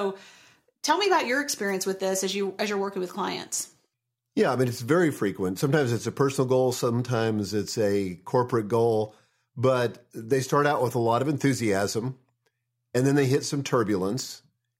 tell me about your experience with this as you as you're working with clients yeah i mean it's very frequent sometimes it's a personal goal sometimes it's a corporate goal but they start out with a lot of enthusiasm, and then they hit some turbulence,